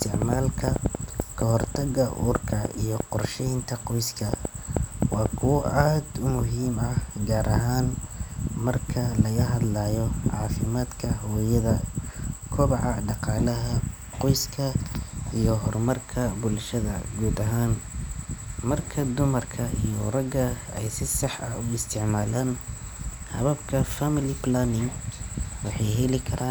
isticmaalka kahortagga uurka iyo qorsheynta qoyska waa kuwo aad u muhiim ah gaar ahaan marka laga hadlayo caafimaadka hooyada, kobaca dhaqaalaha qoyska, iyo horumarka bulshada guud ahaan. Marka dumarka iyo ragga ay si sax ah u isticmaalaan hababka family planning, waxay heli karaan